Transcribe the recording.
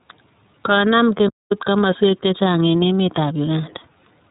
Konam kemeut komoswek chechang' en emet ab Uganda.